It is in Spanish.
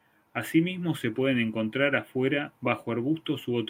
Asimismo se pueden encontrar afuera bajo arbustos u